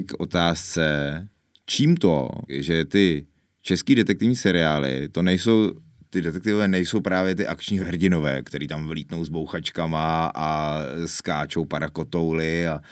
k otázce, čím to, že ty český detektivní seriály, to nejsou ty detektivové nejsou právě ty akční hrdinové, který tam vlítnou s bouchačkama a skáčou parakotouly a,